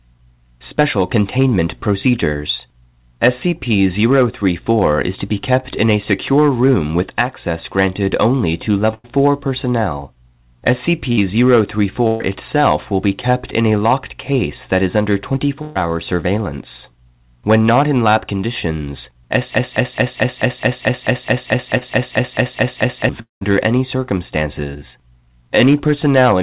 Special containment procedures SCP-034 is to be kept in a secure room with access granted only to Level 4 personnel. SCP-034 itself will be kept in a locked case that is under 24-hour surveillance. When not in lab conditions, removed under any circumstances. Any personnel in